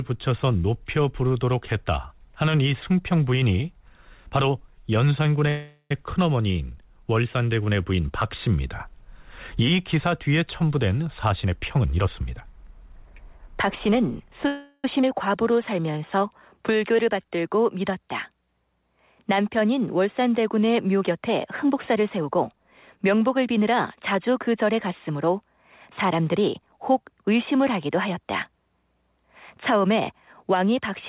붙여서 높여 부르도록 했다 하는 이 승평 부인이 바로 연산군의 큰어머니인 월산대군의 부인 박씨입니다. 이 기사 뒤에 첨부된 사신의 평은 이렇습니다. 박 씨는 수십 과부로 살면서 불교를 받들고 믿었다. 남편인 월산대군의 묘 곁에 흥복사를 세우고 명복을 비느라 자주 그 절에 갔으므로 사람들이 혹 의심을 하기도 하였다. 처음에 왕이 박씨로